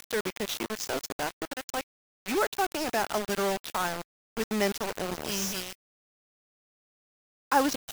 her because she was so seductive. And it's like you are talking about a literal child with mental illness. Mm-hmm. I was